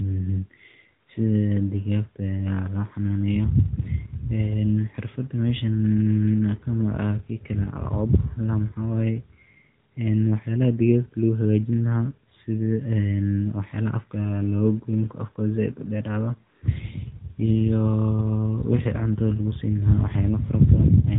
sitha digagta lo xananeyo ee xirfad meshan marku afka said uderadho aya san lagagu